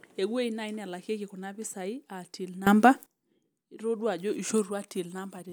ewueji nelakieki kuna pisai aa till number itodua ajo eishorutua peyie